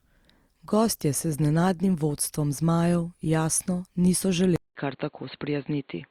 Gostje se z nenadnim vodstvom zmajev, jasno, niso želeli kar tako sprijazniti.